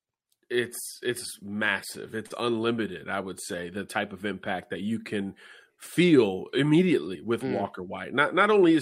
It's it's massive. It's unlimited, I would say, the type of impact that you can feel immediately with mm. Walker White. Not not only is